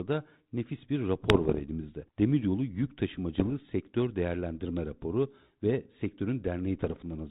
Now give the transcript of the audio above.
da nefis bir rapor var elimizde. Demiryolu Yük Taşımacılığı Sektör Değerlendirme Raporu ve sektörün derneği tarafından